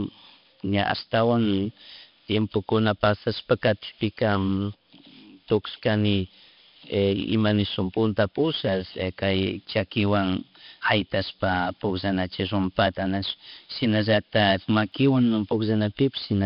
ña ashtawan tiempolkuna pasashpakatikpika tukushkani punta pushah kay chaquiwan jaytashpa pullana chay rumpata nachu, shunallatak maquiwan pugllanapipis